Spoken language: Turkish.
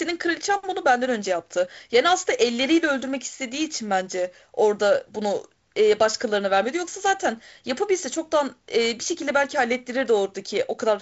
Senin kraliçen bunu benden önce yaptı. Yani aslında elleriyle öldürmek istediği için bence orada bunu e, başkalarına vermedi. Yoksa zaten yapabilse çoktan e, bir şekilde belki hallettirirdi oradaki o kadar